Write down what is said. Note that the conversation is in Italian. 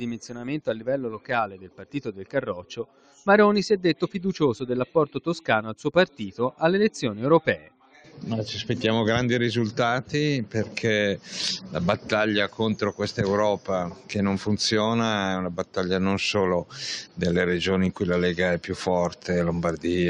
ridimensionamento a livello locale del partito del Carroccio, Maroni si è detto fiducioso dell'apporto toscano al suo partito alle elezioni europee. Ma ci aspettiamo grandi risultati perché la battaglia contro questa Europa che non funziona è una battaglia non solo delle regioni in cui la Lega è più forte, Lombardia,